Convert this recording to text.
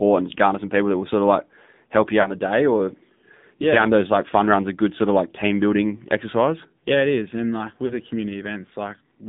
and garner some people that will sort of like help you the day or you yeah. found those like fun runs a good sort of like team building exercise? Yeah, it is. And like with community events, like we